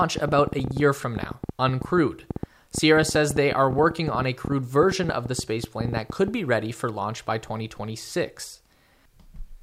launch about a year from now, uncrewed. Sierra says they are working on a crewed version of the spaceplane that could be ready for launch by 2026.